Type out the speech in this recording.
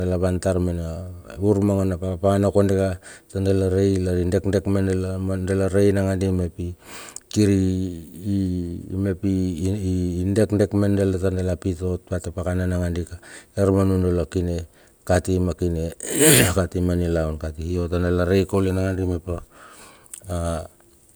dala wan tar mena urmangana pakapakana kondika tar dala rei lar idekdek ma dala ma dala rei nangandi mep kiri idekdek ma dala tar dala pit ot pa ta pakana nagandi ka tar ma nundala kine kati ma kine kati ma nilau kati. Yo tar dala rei kaule nangandi mep